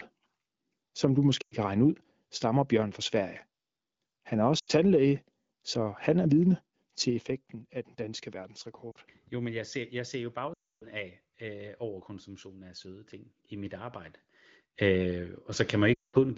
Som du måske kan regne ud, stammer Bjørn fra Sverige. Han er også tandlæge, så han er vidne til effekten af den danske verdensrekord. Jo, men jeg ser, jeg ser jo bagsiden af øh, overkonsumtion af søde ting i mit arbejde. Øh, og så kan man ikke kun